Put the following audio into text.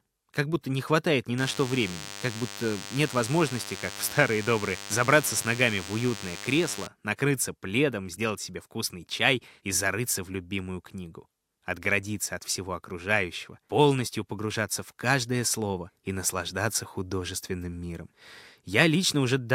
Как будто не хватает ни на что времени, как будто нет возможности, как в старые добрые, забраться с ногами в уютное кресло, накрыться пледом, сделать себе вкусный чай и зарыться в любимую книгу отградиться от всего окружающего, полностью погружаться в каждое слово и наслаждаться художественным миром. Я лично уже